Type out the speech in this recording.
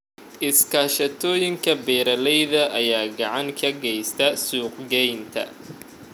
Iskaashatooyinka beeralayda ayaa gacan ka geysta suuqgeynta.